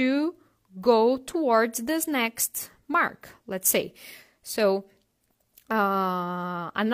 to go towards this next mark, let's say. So, uh,